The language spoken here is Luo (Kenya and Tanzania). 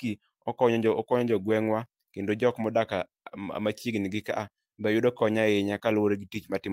eki okonyo jo gweng'wa kendo jok modak machiegni gi ka a be yudo kony ahinya ka luwore gi tich matimore